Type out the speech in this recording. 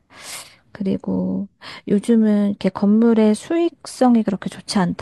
그리고 요즘은 이렇게 건물의 수익성이 그렇게 좋지 않다고